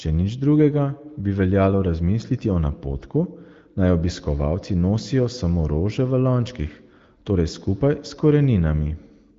Če nič drugega, bi veljalo razmisliti o napotku, naj obiskovalci nosijo samo rože v lončkih, torej skupaj s koreninami.